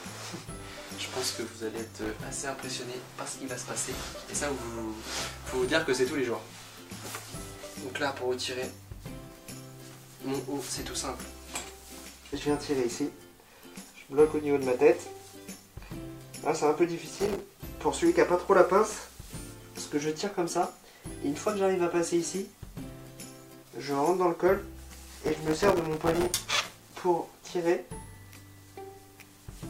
je pense que vous allez être assez impressionné par ce qui va se passer. Et ça, il faut vous dire que c'est tous les jours. Donc là, pour retirer mon haut, c'est tout simple. Je viens tirer ici, je bloque au niveau de ma tête. Là, c'est un peu difficile pour celui qui n'a pas trop la pince, parce que je tire comme ça. Et une fois que j'arrive à passer ici, je rentre dans le col et je me sers de mon poignet pour tirer